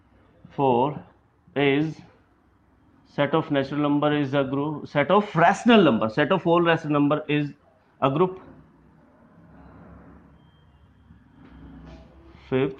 four is set of natural number is a group set of rational number set of all rational number is a group